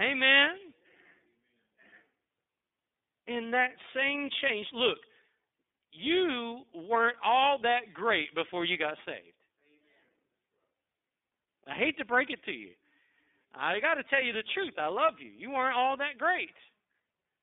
Amen. In that same change, look, you weren't all that great before you got saved. I hate to break it to you. I got to tell you the truth. I love you. You weren't all that great.